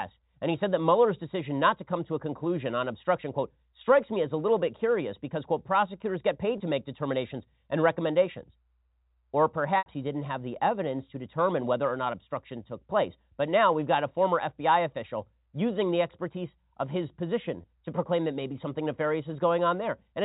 Press, and he said that Mueller's decision not to come to a conclusion on obstruction, quote, strikes me as a little bit curious because, quote, prosecutors get paid to make determinations and recommendations. Or perhaps he didn't have the evidence to determine whether or not obstruction took place. But now we've got a former FBI official using the expertise of his position to proclaim that maybe something nefarious is going on there. And